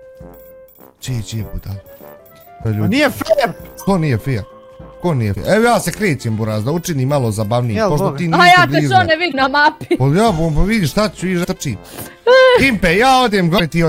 Čije, čije budala? Ja, ljudi. nije fair! Što nije fair? Ko nije Evo ja se krećem, Buraz, da učini malo zabavnije, Jel, pošto ti nisi blizu. A ja te što ne na mapi. Pa ja, pa vidim šta ću iš trčim. Eh. Kimpe, ja odim gore, ti